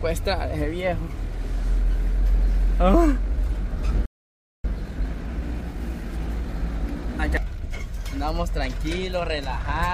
secuestrar a ese viejo. ¿Ah? Andamos tranquilos, relajados.